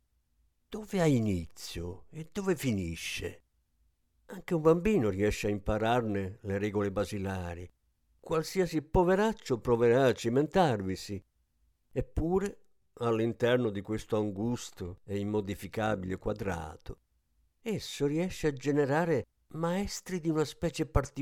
Dove ha inizio e dove finisce? Anche un bambino riesce a impararne le regole basilari. Qualsiasi poveraccio proverà a cimentarvisi. Eppure, all'interno di questo angusto e immodificabile quadrato, esso riesce a generare maestri di una specie